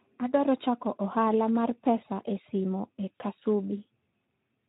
Adwaro chako ohala mar pesa e simo e Kasubi.